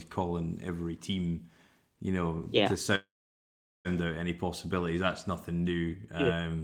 calling every team, you know, yeah. to sound out any possibilities. That's nothing new. Yeah. Um,